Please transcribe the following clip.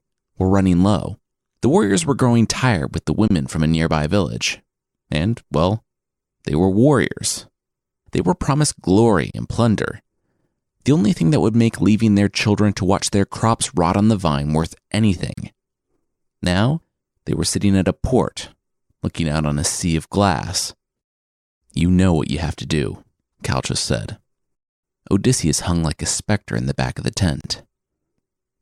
were running low. The warriors were growing tired with the women from a nearby village. And, well, they were warriors. They were promised glory and plunder. The only thing that would make leaving their children to watch their crops rot on the vine worth anything. Now, they were sitting at a port, looking out on a sea of glass. You know what you have to do. Calchas said. Odysseus hung like a specter in the back of the tent.